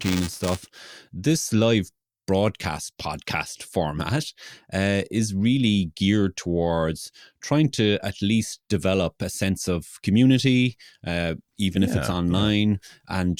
and stuff, this live broadcast podcast format uh, is really geared towards trying to at least develop a sense of community, uh, even yeah, if it's online, yeah. and